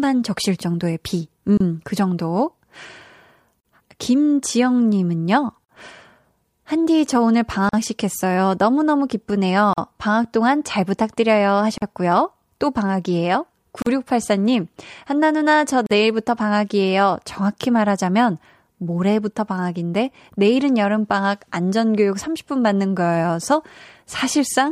적실 정도의 비. 음, 그 정도 김지영님은요. 한디 저 오늘 방학식했어요. 너무너무 기쁘네요. 방학 동안 잘 부탁드려요 하셨고요. 또 방학이에요. 9684님, 한나 누나 저 내일부터 방학이에요. 정확히 말하자면 모레부터 방학인데 내일은 여름방학 안전교육 30분 받는 거여서 사실상